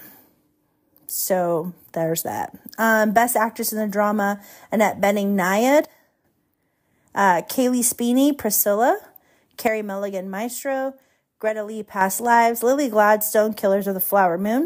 so there's that. Um, Best Actress in a Drama, Annette Bening Nyad, uh, Cailee Spaeny, Priscilla, Carey Mulligan Maestro, Greta Lee Past Lives, Lily Gladstone, Killers of the Flower Moon,